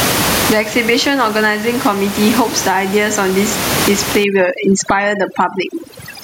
the exhibition organising committee hopes the ideas on dis display will inspire the public